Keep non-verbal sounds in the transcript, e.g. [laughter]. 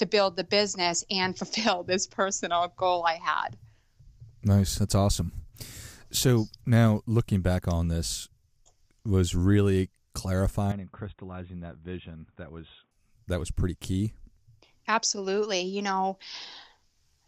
to build the business and [laughs] fulfill this personal goal I had. Nice. That's awesome. So now looking back on this was really clarifying and crystallizing that vision that was that was pretty key. Absolutely. You know,